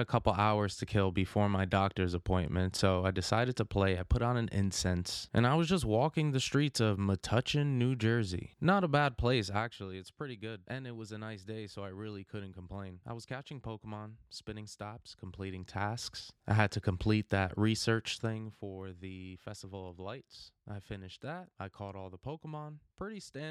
a couple hours to kill before my doctor's appointment, so I decided to play. I put on an incense and I was just walking the streets of Metuchen, New Jersey. Not a bad place, actually. It's pretty good. And it was a nice day, so I really couldn't complain. I was catching Pokemon, spinning stops, completing tasks. I had to complete that research thing for the Festival of Lights. I finished that. I caught all the Pokemon. Pretty standard